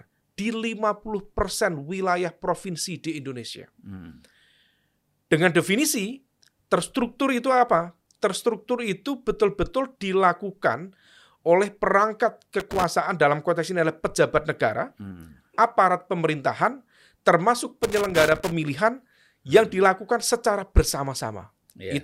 di 50% wilayah provinsi di Indonesia. Mm. Dengan definisi, terstruktur itu apa? Terstruktur itu betul-betul dilakukan oleh perangkat kekuasaan dalam konteks ini adalah pejabat negara, hmm. aparat pemerintahan, termasuk penyelenggara pemilihan yang hmm. dilakukan secara bersama-sama. Yeah.